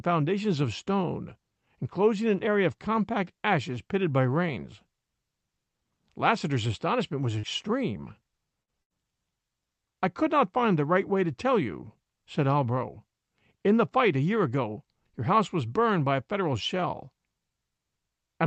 foundations of stone, enclosing an area of compact ashes pitted by rains. Lassiter's astonishment was extreme. I could not find the right way to tell you, said Albro. In the fight a year ago, your house was burned by a Federal shell. And